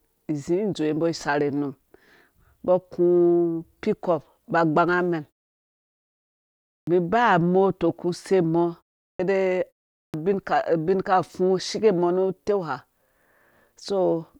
izi idozwe umbo isarhe arherhe num umbɔ aku puuicup ba gbanga umɛn domin baa moto kusei mɔ saide abin ka afu ashike mɔ nu uteu ha so